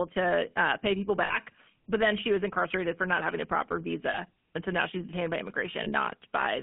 to uh, pay people back but then she was incarcerated for not having the proper visa and so now she's detained by immigration not by